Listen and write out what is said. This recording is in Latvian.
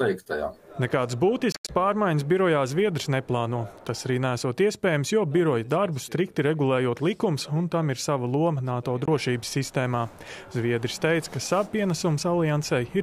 teiktajā. Nekādas būtiskas pārmaiņas birojā Zviedrs neplāno. Tas arī nesot iespējams, jo biroja darbu strikti regulējot likums, un tam ir sava loma NATO drošības sistēmā. Zviedrs teica, ka sapienesums aliansē